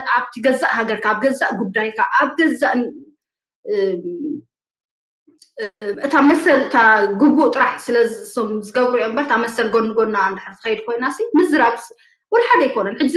عبت جزء هاجر كعب جزء قد داي كعب جزء تا مثل تا جوجو راح سلز سوم زجوري أمبر تا مثل جون جون عند حرف خير خوي ناسي مزرابس ولا حد يكون الحجزي